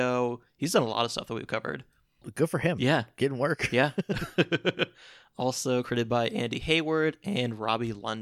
Video. He's done a lot of stuff that we've covered. Good for him. Yeah, getting work. Yeah. also created by Andy Hayward and Robbie